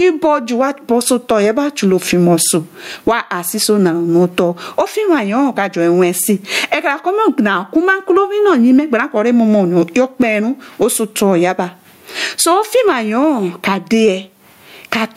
ke Wai Chula Nfima cso So Nera otor ofina you ka boõ ju oso tor yabo wai chula nfaina õsõ wé á si so nera otor ofima yon ka jui wen si, ãkãrã kõõ na kuma nkolowii nyime gbãrãn re-mormori õikpru oso ofor yaba, so ofima you ka for wer Jeyer, ka ka